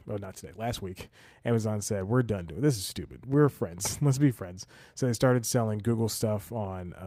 oh not today last week amazon said we're done doing this is stupid we're friends let's be friends so they started selling google stuff on uh,